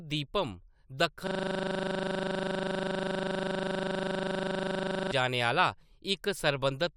दीपम दक्खन जाने आह्‌‌‌ला इक सरबंधत